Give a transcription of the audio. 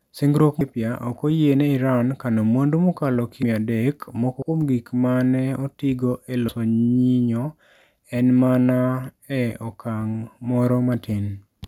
Singruok Ethiopia ok oyiene Iran kano mwandu mokalo kilo 300 moko kuom gik ma ne otigo e loso nyinyo en mana e okang moro matin.